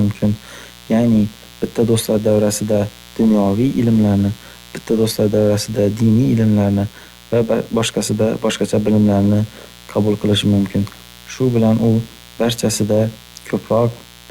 mumkin. Ya'ni bitta do'stlar davrasida dunyoviy ilmlarni, bitta do'stlar davrasida diniy ilmlarni va ba- boshqasida boshqacha bilimlarni qabul qilishi mumkin. Shu bilan u barchasida ko'proq